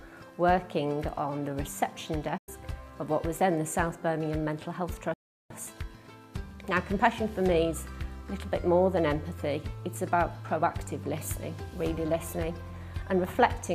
working on the reception desk of what was then the South Birmingham Mental Health Trust. Now, compassion for me is a little bit more than empathy. It's about proactive listening, really listening, and reflecting